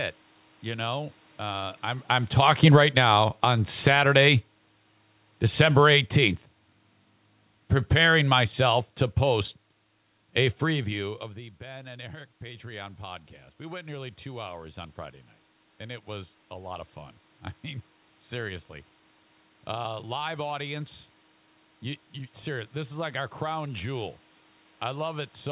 it. You know, uh, I'm I'm talking right now on Saturday, December 18th, preparing myself to post a free view of the Ben and Eric Patreon podcast. We went nearly two hours on Friday night, and it was a lot of fun. I mean, seriously. Uh, live audience. You, you sir. This is like our crown jewel I love it so